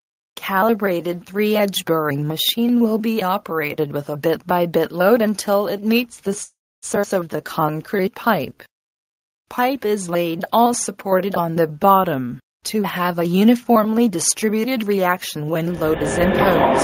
calibrated three-edge bearing machine will be operated with a bit-by-bit -bit load until it meets the surface of the concrete pipe. Pipe is laid all supported on the bottom, to have a uniformly distributed reaction when load is imposed.